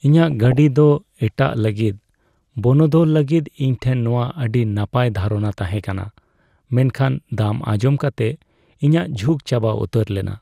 ᱤᱧᱟᱹᱜ ᱜᱟᱹᱰᱤ ᱫᱚ ᱮᱟᱴᱟᱜ ᱞᱟᱹᱜᱤᱫ ᱵᱚᱱᱚᱫᱚᱞ ᱞᱟᱹᱜᱤᱫ ᱤᱧ ᱴᱷᱮᱱ ᱱᱚᱶᱟ ᱟᱹᱰᱤ ᱱᱟᱯᱟᱭ ᱫᱷᱟᱨᱚᱱᱟ ᱛᱟᱦᱮᱸ ᱠᱟᱱᱟ, ᱢᱮᱱᱠᱷᱟᱱ ᱫᱟᱢ ᱟᱸᱡᱚᱢ ᱠᱟᱛᱮ, ᱤᱧᱟᱹᱜ ᱡᱷᱩᱠ ᱪᱟᱵᱟ ᱩᱛᱟᱹᱨ ᱞᱮᱱᱟ ᱾